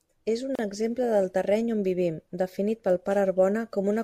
És un exemple del terreny on vivim, definit pel pare Arbona com una